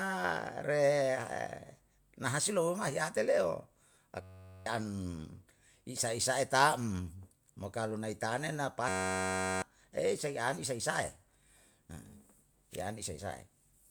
re na hasiloloma heyate le'eo, an isa isa'e tam mo kalu nai taane na paasre sei an ni isa isae i an isa isae